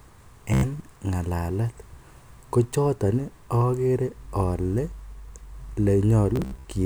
en ngalalet, kochoton okere olee elee nyolu